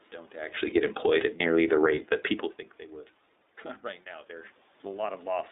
don't actually get employed at nearly the rate that people think they would right now. There's a lot of law